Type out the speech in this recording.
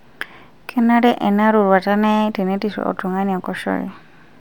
Kenare ena roruata neyai tenetirr oltung'ani enkoshoke.